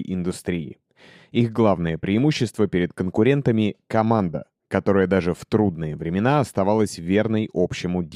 индустрии. Их главное преимущество перед конкурентами — команда, которая даже в трудные времена оставалась верной общему